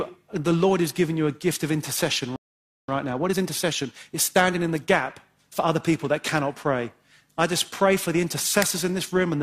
the Lord is giving you a gift of intercession right now. What is intercession? It's standing in the gap for other people that cannot pray. I just pray for the intercessors in this room and